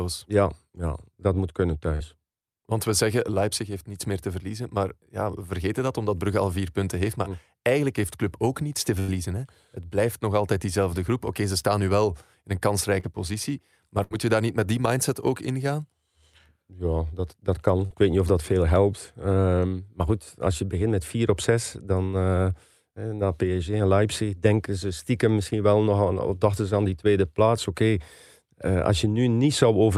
Ja, ja, dat moet kunnen thuis. Want we zeggen, Leipzig heeft niets meer te verliezen. Maar ja, we vergeten dat, omdat Brugge al vier punten heeft. Maar mm. eigenlijk heeft Club ook niets te verliezen. Hè? Het blijft nog altijd diezelfde groep. Oké, ze staan nu wel in een kansrijke positie. Maar moet je daar niet met die mindset ook ingaan? Ja, dat, dat kan. Ik weet niet of dat veel helpt. Ehm, maar goed, als je begint met vier op zes, dan... Na PSG en Leipzig denken ze stiekem misschien wel nog aan, oh, dachten ze aan die tweede plaats. Oké, eh, als je nu niet zou